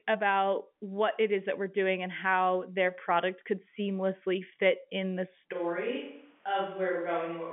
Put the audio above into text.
about what it is that we're doing and how their product could seamlessly fit in the story of where we're going and what we're